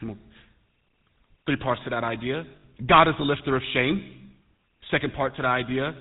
three parts to that idea God is a lifter of shame. Second part to that idea,